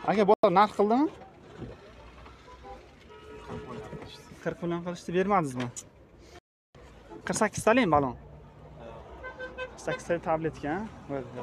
aka bozor narx qildimi qirq million qilishdi bermadingizmi qirq talik balon qirq talik tabletka